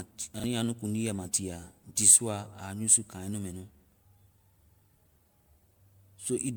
ma-anu ya nu kuŋdiiɛ ma tiiɛ a. Diisua aa usu kaŋ nu mɛ nu. So i